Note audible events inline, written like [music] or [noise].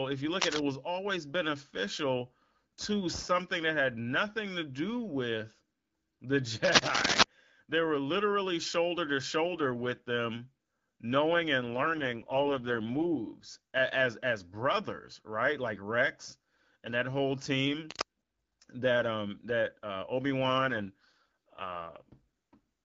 If you look at it, it was always beneficial to something that had nothing to do with the [laughs] Jedi. They were literally shoulder to shoulder with them knowing and learning all of their moves as as brothers, right? Like Rex and that whole team that um that uh, Obi Wan and uh,